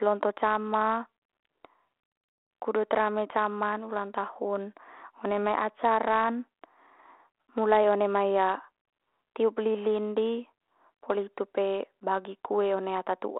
lonto cama kudut rame cama'n ulang tahun. One mai acara'n mulai one mai tiup lilin di, poli hitu pe bagi kue one ata tu'a,